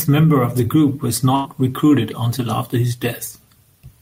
member of the group was not recruited until after his death.